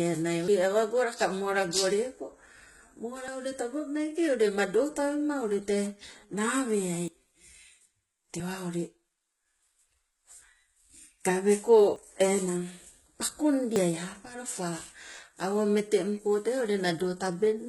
nai ule awago laka moola go lepo, mola ule taba meeke ule mado tawamma ule tee naweai, tewa ule gaweko enang pakundiai apa lopa awo metempo tee ule nado tabeng